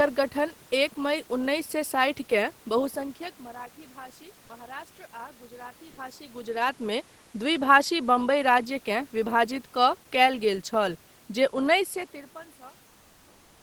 गठन एक मइ उन्नैस सए साठि केँ बहुसंख्यक मराठीभाषी महाराष्ट्र आ गुजरातीभाषी गुजरात मे द्विभाषी बम्बइ राज्यकेँ विभाजित कऽ कयल गेल छल, जे उन्नैस सए तिरपनसँ अस्तित्वमे